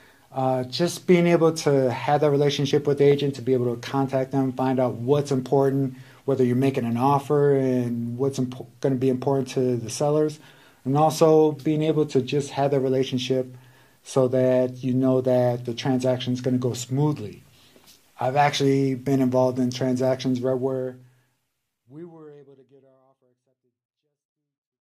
Uh, just being able to have that relationship with the agent, to be able to contact them, find out what's important, whether you're making an offer and what's imp- going to be important to the sellers, and also being able to just have that relationship so that you know that the transaction is going to go smoothly. I've actually been involved in transactions right where we were able to get our offer accepted just due to